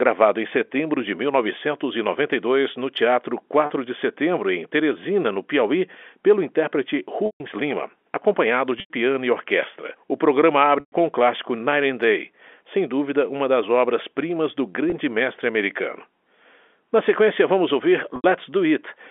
gravado em setembro de 1992 no Teatro 4 de Setembro, em Teresina, no Piauí, pelo intérprete Rubens Lima, acompanhado de piano e orquestra. O programa abre com o clássico Night and Day, sem dúvida uma das obras-primas do grande mestre americano. Na sequência, vamos ouvir Let's Do It